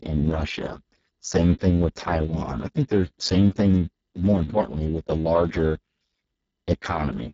and Russia, same thing with Taiwan. I think there's same thing more importantly with the larger economy.